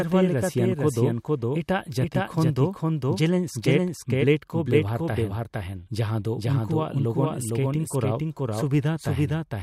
ᱥᱮᱨᱣᱟ ᱞᱮᱠᱟᱛᱮ ᱨᱟᱹᱥᱤᱭᱟᱱ ᱠᱚᱫᱚ ᱮᱴᱟᱜ ᱡᱟᱹᱛᱤ ᱠᱷᱚᱱᱫᱚ ᱡᱮᱞᱮᱧ ᱥᱠᱮᱴ ᱵᱞᱮᱰᱠᱚ ᱵᱮᱣᱦᱟᱨ ᱛᱟᱦᱮᱸᱱ, ᱡᱟᱡᱟᱸᱫᱚ ᱩᱱᱠᱩᱣᱟᱜ ᱞᱚᱜᱚᱱ ᱥᱠᱮᱴᱤᱝ ᱠᱚᱨᱟᱣ ᱥᱩᱵᱤᱫᱷ